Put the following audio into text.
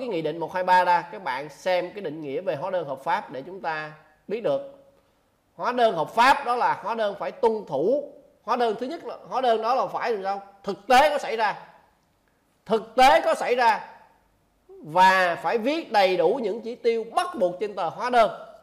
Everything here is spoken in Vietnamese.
cái nghị định 123 ra các bạn xem cái định nghĩa về hóa đơn hợp pháp để chúng ta biết được hóa đơn hợp pháp đó là hóa đơn phải tuân thủ hóa đơn thứ nhất là hóa đơn đó là phải làm sao thực tế có xảy ra thực tế có xảy ra và phải viết đầy đủ những chỉ tiêu bắt buộc trên tờ hóa đơn